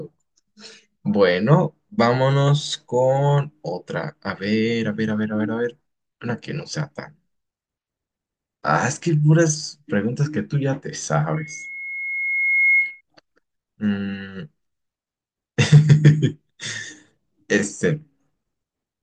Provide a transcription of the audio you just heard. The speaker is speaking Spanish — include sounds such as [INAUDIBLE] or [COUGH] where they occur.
loco. Bueno, vámonos con otra. A ver, a ver, a ver, a ver, a ver. Una que no sea tan. Ah, es que hay puras preguntas que tú ya te sabes. Mm, [LAUGHS] Este.